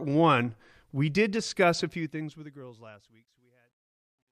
one, we did discuss a few things with the girls last week. So we had we